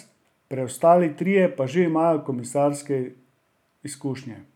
preostali trije pa že imajo komisarske izkušnje.